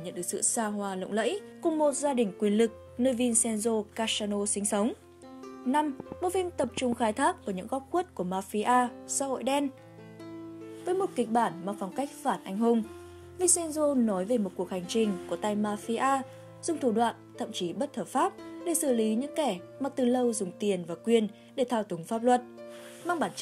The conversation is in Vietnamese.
nhận được sự xa hoa lộng lẫy cùng một gia đình quyền lực nơi Vincenzo Casano sinh sống. 5. Bộ phim tập trung khai thác vào những góc khuất của mafia, xã hội đen. Với một kịch bản mang phong cách phản anh hùng, Vincenzo nói về một cuộc hành trình của tay mafia dùng thủ đoạn thậm chí bất hợp pháp để xử lý những kẻ mà từ lâu dùng tiền và quyền để thao túng pháp luật. Mang bản